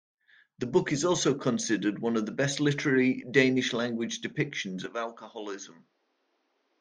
The book is also considered one of the best literary Danish-language depictions of alcoholism.